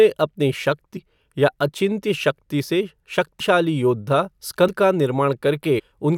ने अपनी शक्ति या अचिन्त्य शक्ति से शक्तिशाली योद्धा, स्कंद का निर्माण करके